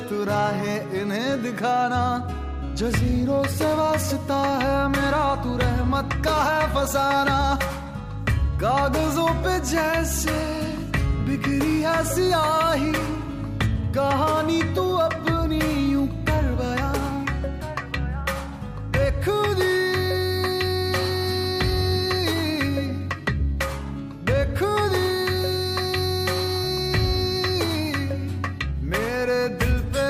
तुरा है इन्हें दिखाना जजीरों से वास्ता है मेरा तू रहमत का है फसाना कागजों पे जैसे बिखरी है सियाही कहानी तू अपनी यू मेरे दिल पे